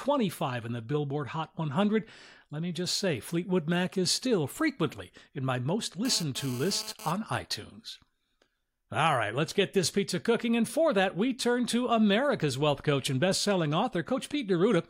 25 in the Billboard Hot 100. Let me just say, Fleetwood Mac is still frequently in my most listened to list on iTunes. All right, let's get this pizza cooking. And for that, we turn to America's wealth coach and best selling author, Coach Pete D'Arruda.